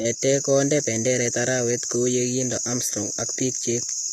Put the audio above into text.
Tetee kondee penderet araweet kou yekindoo Armstrong ak biik chik